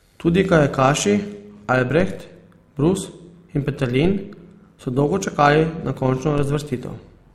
Tudi kajakaši Albreht, Brus in Peterlin so dolgo čakali na končno razvrstitev.